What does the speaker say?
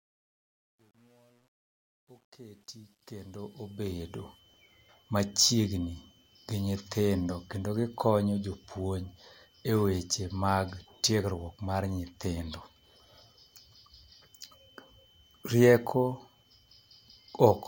Jonyuol oketi kendo obedo machiegni gi nyithindo kendo gikonyo jopuonj eweche mag tiegruok mar nyithindo. Rieko ok